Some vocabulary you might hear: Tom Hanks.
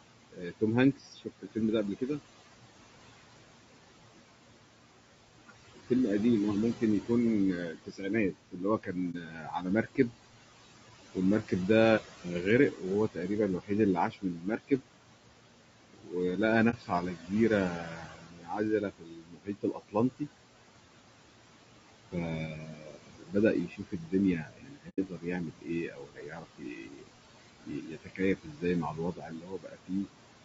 آه، توم هانكس شفت الفيلم ده قبل كده فيلم قديم اه ممكن يكون آه، تسعينات اللي هو كان آه، على مركب والمركب ده آه، غرق وهو تقريبا الوحيد اللي عاش من المركب ولقى نفسه على جزيرة آه، منعزلة في المحيط الأطلنطي فبدأ يشوف الدنيا يعني هيقدر يعمل ايه او هيعرف ي- ي- يتكيف ازاي مع الوضع اللي هو بقى فيه